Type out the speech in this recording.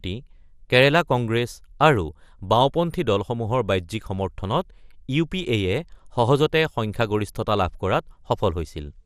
কেৰেলা Congress, আৰু বাওঁপন্থী দলসমূহৰ বাহ্যিক সমৰ্থনত ইউপিএয়ে সহজতে সংখ্যাগৰিষ্ঠতা লাভ কৰাত সফল হৈছিল।